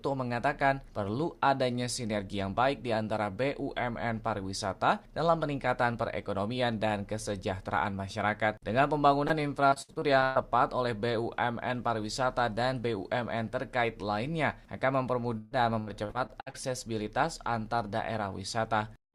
mengatakan perlu adanya sinergi yang baik di antara BUMN pariwisata dalam peningkatan perekonomian dan kesejahteraan masyarakat. Dengan pembangunan infrastruktur yang tepat oleh BUMN pariwisata dan BUMN terkait lainnya akan mempermudah dan mempercepat aksesibilitas antar daerah wisata.